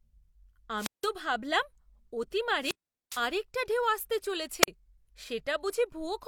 ভাবলাম অতিমারীর আরেকটা ঢেউ আসতে চলেছে! সেটা বুঝি ভুয়ো